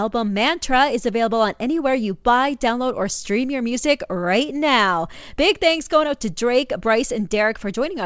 album Mantra is available on anywhere you buy, download, or stream your music right now. Big thanks going out to Drake, Bryce, and Derek for joining